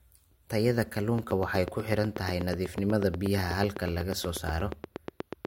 Tayada kalluunka waxay ku xidhan tahay nadiifnimada biyaha halka laga soo saaro.